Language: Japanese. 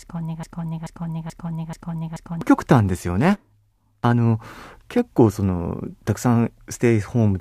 し極端ですよねあの結構そのたくさんステイホーム